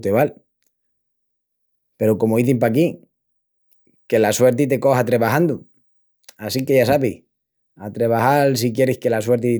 te val. Peru comu izin paquí, que la suerti te coja trebajandu. Assinque ya sabis, a trebajal si quieris que la suerti